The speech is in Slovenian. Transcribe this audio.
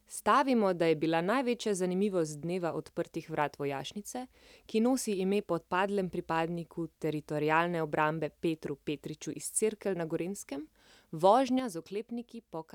Stavimo, da je bila največja zanimivost dneva odprtih vrat vojašnice, ki nosi ime po padlem pripadniku Teritorialne obrambe Petru Petriču iz Cerkelj na Gorenjskem, vožnja z oklepniki po